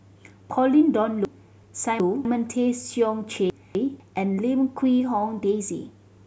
Pauline Dawn Loh Simon Tay Seong Chee and Lim Quee Hong Daisy